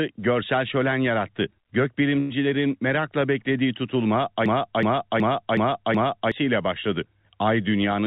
görsel şölen yarattı. Gökbilimcilerin merakla beklediği tutulma girmesiyle başladı. Ay dünyanın